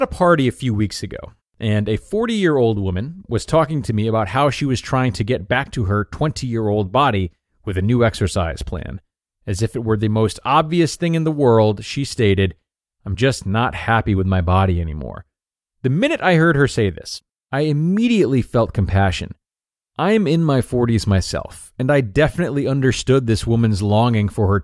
a party a few weeks ago, and a 40 year old woman was talking to me about how she was trying to get back to her 20 year old body with a new exercise plan. As if it were the most obvious thing in the world, she stated, I'm just not happy with my body anymore. The minute I heard her say this, I immediately felt compassion. I am in my 40s myself, and I definitely understood this woman's longing for her